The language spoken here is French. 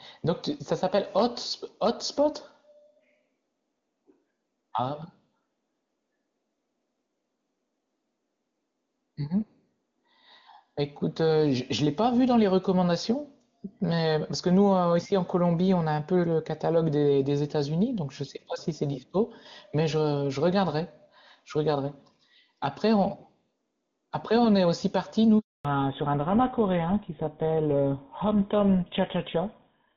Donc tu- ça s'appelle Hot, Hotspot? Ah, écoute, euh, je, je l'ai pas vu dans les recommandations, mais parce que nous euh, ici en Colombie, on a un peu le catalogue des, des États-Unis, donc je sais pas si c'est dispo, mais je, je regarderai, je regarderai. Après on, après on est aussi parti nous un sur un drama coréen qui s'appelle euh, Hom Tom Cha Cha Cha.